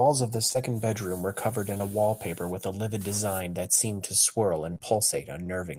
walls of the second bedroom were covered in a wallpaper with a livid design that seemed to swirl and pulsate unnervingly.